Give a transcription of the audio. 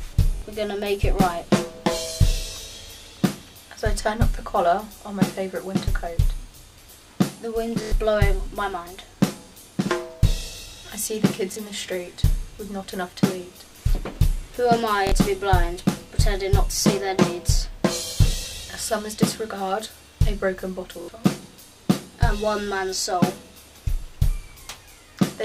We're going to make it right. As I turn up the collar on my favourite winter coat. The wind is blowing my mind. I see the kids in the street with not enough to eat. Who am I to be blind, pretending not to see their needs? A summer's disregard, a broken bottle top and one man's soul. They